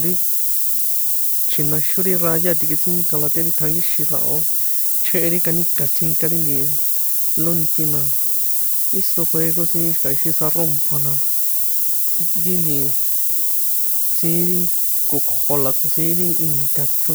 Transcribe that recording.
ri chjinaxon ri raya a tikitsika na ta ri ṭjankixin sa̱o chjehe ri canica sitjinka ri nti lonti, na íso juego siín xi̱ka̱ ixi saro̱mpa na, ri nti siín ri kokjo, la ko siín ri inta